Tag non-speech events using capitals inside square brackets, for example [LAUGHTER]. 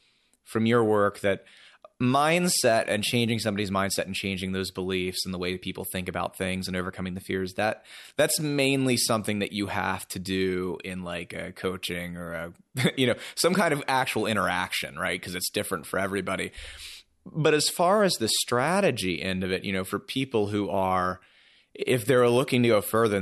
from your work, that mindset and changing somebody's mindset and changing those beliefs and the way people think about things and overcoming the fears that that's mainly something that you have to do in like a coaching or a [LAUGHS] you know some kind of actual interaction right because it's different for everybody but as far as the strategy end of it you know for people who are if they're looking to go further